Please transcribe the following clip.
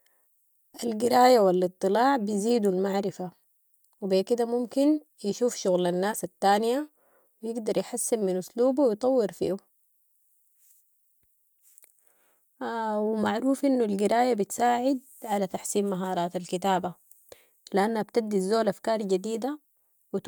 القرايه والاطلاع بيزيدوا المعرفه. وبي كده ممكن يشوف شغل الناس التانيه ويقدر يحسن من اسلوبه ويطور فيو ومعروف انه القراية بتساعد على تحسين مهارات الكتابة، لأنها بتدي الزول أفكار جديدة